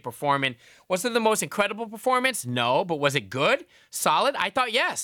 or form. And was it the most incredible performance? No, but was it good? Solid? I thought yes.